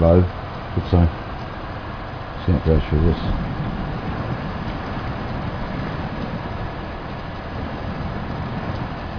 low, I would say. See how it goes through this.